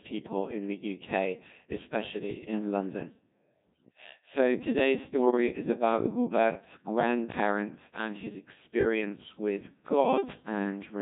people in the UK, especially in London. So today's story is about Hubert's grandparents and his experience with God and